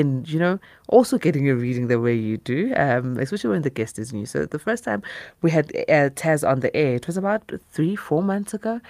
in, you know, also getting your reading the way you do, um, especially when the guest is new. So the first time we had uh, Taz on the air, it was about three, four months ago,